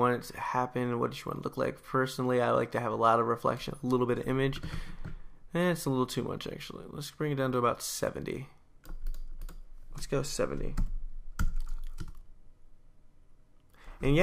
want it to happen, what you want to look like. Personally, I like to have a lot of reflection, a little bit of image. Eh, it's a little too much actually. Let's bring it down to about 70. Let's go 70. And yeah,